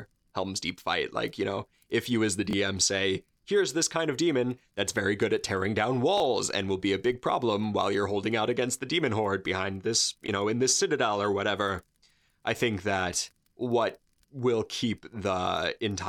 Helm's Deep fight. Like, you know, if you as the DM say, here's this kind of demon that's very good at tearing down walls and will be a big problem while you're holding out against the demon horde behind this, you know, in this citadel or whatever. I think that what will keep the entire